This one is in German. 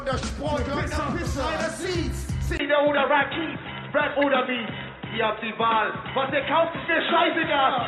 der Spreu. Kleiner Pisser, einer Seeds, Szene oder Rakids, Rap oder Beats. Ihr habt die Wahl, was ihr kauft, ist mir scheißegal.